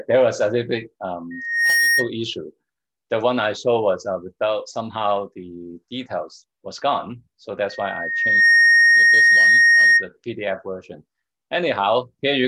There was a little bit um, technical issue. The one I saw was uh, without somehow the details was gone. So that's why I changed with this one, uh, with the PDF version. Anyhow, here you